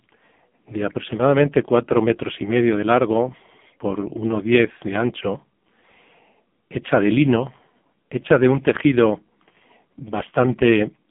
de aproximadamente cuatro metros y medio de largo por 1,10 de ancho, hecha de lino, hecha de un tejido bastante